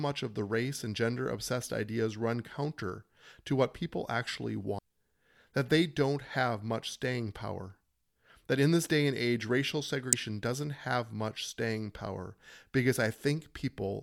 much of the race and gender obsessed ideas run counter to what people actually want, that they don't have much staying power that in this day and age, racial segregation doesn't have much staying power because I think people